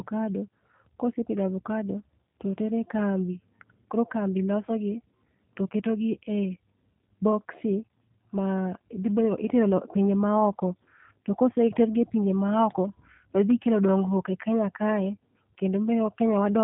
avokado, kosepidho avokado to tere kambi, koro kambi loso gi to keto gi e boksi ma itero e pinje maoko. To kosetergi e pinje maoko, to dhikelo dong'ruok e Kenya kae, kendo mio kenya wa